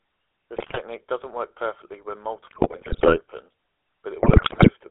This technique doesn't work perfectly when multiple windows are open, but it works most of